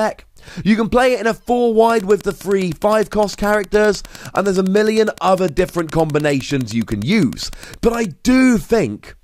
deck, you can play it in a 4 wide with the free 5 cost characters, and there's a million other different combinations you can use. But I do think